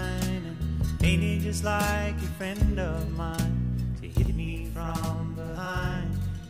Ain't it just like a friend of mine to hit me from behind?